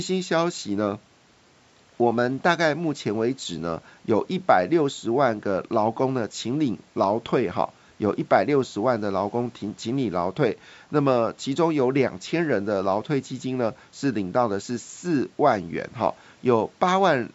新消息呢，我们大概目前为止呢，有一百六十万个劳工呢，请领劳退哈。有一百六十万的劳工停，请你劳退。那么其中有两千人的劳退基金呢，是领到的是四万元，哈。有八万